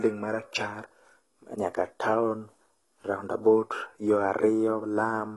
marachar, nyaka town, roundabout, yoo ariyo, lam